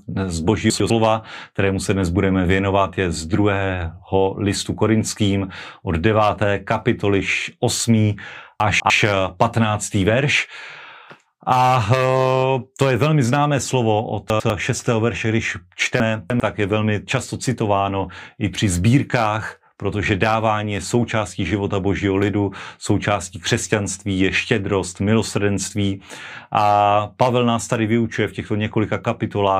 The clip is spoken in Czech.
z božího slova, kterému se dnes budeme věnovat, je z druhého listu korinským od 9. kapitoly 8. až 15. Eh, verš. A eh, to je velmi známé slovo od 6. Eh, verše, když čteme, tak je velmi často citováno i při sbírkách protože dávání je součástí života božího lidu, součástí křesťanství je štědrost, milosrdenství a Pavel nás tady vyučuje v těchto několika kapitolách,